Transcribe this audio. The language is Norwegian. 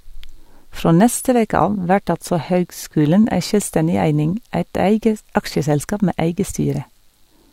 Frå neste veke av vert altså høgskulen ei sjølvstendig eining, eit eige aksjeselskap med eige styre.